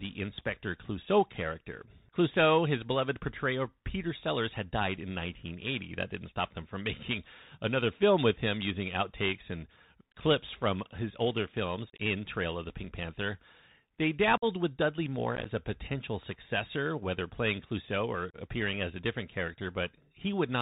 the Inspector Clouseau character. Clouseau, his beloved portrayer Peter Sellers, had died in 1980. That didn't stop them from making another film with him using outtakes and clips from his older films in Trail of the Pink Panther. They dabbled with Dudley Moore as a potential successor, whether playing Clouseau or appearing as a different character, but he would not